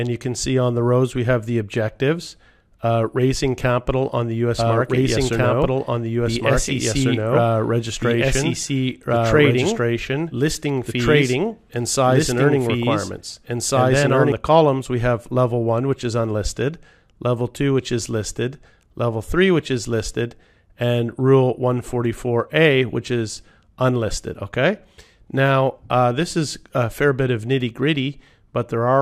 you can see on the rows we have the objectives, uh, raising capital on the US market, yes or no, the SEC uh, registration, the trading, listing fees, and size and earning requirements. And then on the columns, we have level one, which is unlisted, level two, which is listed, level three, which is listed, and Rule 144A, which is unlisted. Okay. Now, uh, this is a fair bit of nitty gritty, but there are